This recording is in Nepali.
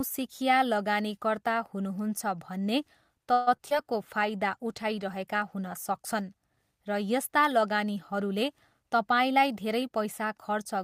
नौसिखिया लगानीकर्ता हुनुहुन्छ भन्ने तथ्यको फाइदा उठाइरहेका हुन सक्छन् र यस्ता लगानीहरूले तपाईँलाई धेरै पैसा खर्च